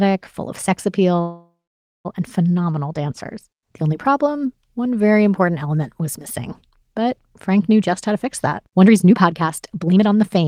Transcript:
full of sex appeal, and phenomenal dancers. The only problem one very important element was missing. But Frank knew just how to fix that. Wondery's new podcast, Blame It on the Fame,